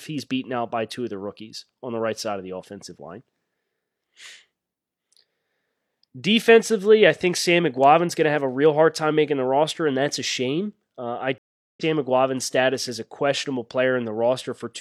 he's beaten out by two of the rookies on the right side of the offensive line. Defensively, I think Sam Eguavoen's going to have a real hard time making the roster, and that's a shame. Uh, I Sam Eguavoen's status as a questionable player in the roster for